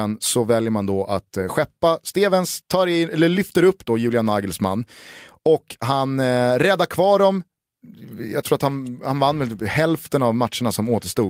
sedan så väljer man då att eh, skeppa Stevens, tar in, eller lyfter upp då Julian Nagelsmann och han eh, räddar kvar dem. Jag tror att han, han vann väl typ hälften av matcherna som återstod.